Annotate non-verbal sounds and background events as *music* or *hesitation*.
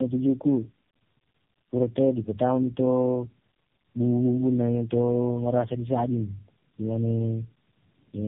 tu kujuku. Pura to mane dipattama mi to bumbu bumbunna yatto marasa di sadding. Dimane *hesitation*